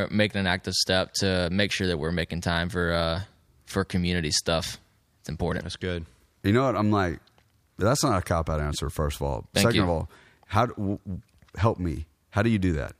making an active step to make sure that we're making time for uh, for community stuff. It's important. That's good. You know what? I'm like, that's not a cop out answer. First of all, Thank second you. of all, how do, help me? How do you do that?